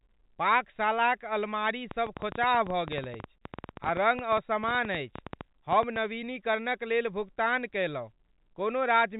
पाकशालाक अलमारीसभ खोँचाह भऽ गेल अछि, आ रङ्ग असमान अछि। हम नवीनीकरणक लेल भुगतान कयलहुँ, कोनो